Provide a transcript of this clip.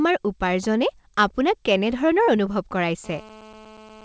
আমাৰ উপাৰ্জনে আপোনাক কেনেধৰণৰ অনুভৱ কৰাইছে?